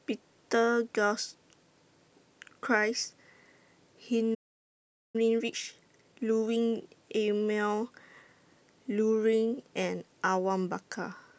Peter Heinrich Ludwing Emil Luering and Awang Bakar